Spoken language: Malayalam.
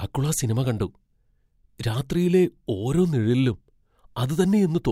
ഡ്രാക്കുള സിനിമ കണ്ടു, രാത്രിയിലെ ഓരോ നിഴലിലും അത് തന്നെയെന്ന്